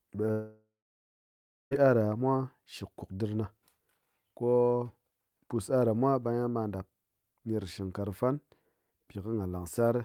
ɓe bi'aɗamwa shikuk dirna ko pus'aɗamwa ɓe ngha ya ɓa ɗap ner kɨ shingkarang fan pi kɨ ngha langsar